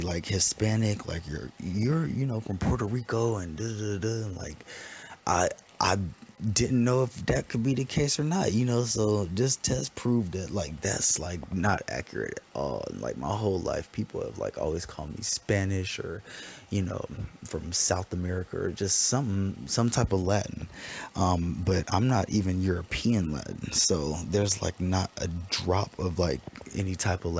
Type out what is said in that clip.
like Hispanic, like you're, you're, you know, from Puerto Rico and da da da. Like, I, I didn't know if that could be the case or not, you know. So this test proved that like that's like not accurate at all. like my whole life, people have like always called me Spanish or, you know, from South America or just some some type of Latin. Um, but I'm not even European Latin, so there's like not a drop of like any type of